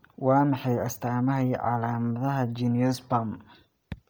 Waa maxay astamaha iyo calaamadaha Geniospasm?